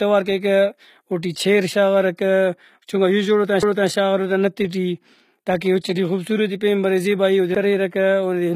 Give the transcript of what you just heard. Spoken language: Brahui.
توار کریکہ اوٹی چھیر شاغارکہ چُنکا ہیژرو تان شاغارہ اوتا نت تے ٹی تاکہ اُچ ٹی خوبصورتی پین برے زیبائی اودے کریرکہ اودے